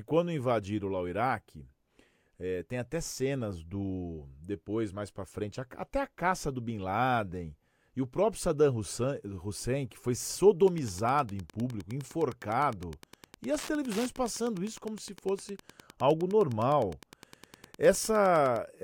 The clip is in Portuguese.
quando invadiram lá o Iraque, é, tem até cenas do depois mais para frente, a, até a caça do Bin Laden, e o próprio Saddam Hussein, que foi sodomizado em público, enforcado, e as televisões passando isso como se fosse algo normal. Essa,